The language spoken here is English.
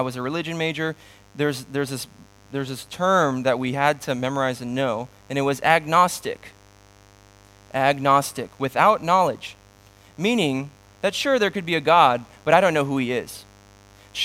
was a religion major. There's there's this there's this term that we had to memorize and know, and it was agnostic. Agnostic, without knowledge, meaning that sure there could be a God, but I don't know who He is.